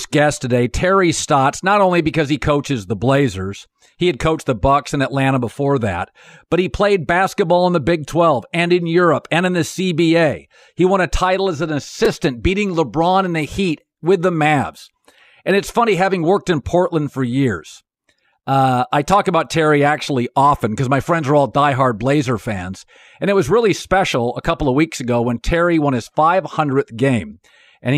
guest today, Terry Stotts, not only because he coaches the Blazers, he had coached the Bucks in Atlanta before that, but he played basketball in the Big 12 and in Europe and in the CBA. He won a title as an assistant, beating LeBron in the Heat with the Mavs. And it's funny having worked in Portland for years. Uh, I talk about Terry actually often because my friends are all diehard Blazer fans. And it was really special a couple of weeks ago when Terry won his 500th game and